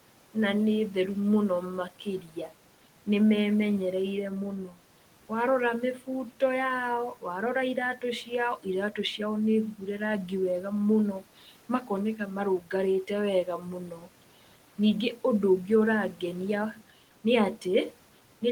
na nĩ theru mũno makĩria, nĩmemenyereire mũno makĩria, nĩmemenyereire, warora mĩbuto yao, warora iratũ ciao, iratũ ciao nĩhure rangi wega mũno, makoneka marũngarĩte wega mũno, ningĩ ũndũ úngĩ ũrangenia nĩ atĩ,